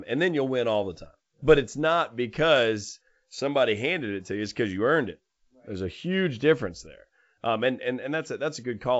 and then you'll win all the time. But it's not because somebody handed it to you. It's because you earned it. There's a huge difference there. Um, and, and, and that's a, that's a good call